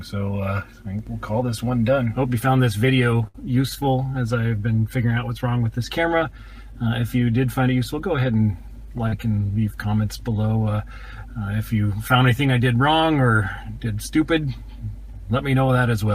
So uh, I think we'll call this one done. Hope you found this video useful as I've been figuring out what's wrong with this camera. Uh, if you did find it useful, go ahead and like and leave comments below. Uh, uh, if you found anything I did wrong or did stupid, let me know that as